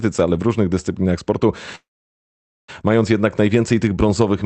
atletyce, ale w różnych dyscyplinach sportu, mając jednak najwięcej tych brązowych